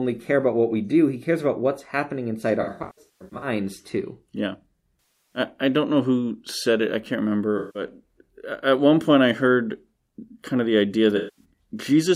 only care about what we do, he cares about what's happening inside our hearts and our minds too. Yeah. I, don't know who said it. I can't remember, but at one point I heard kind of the idea that Jesus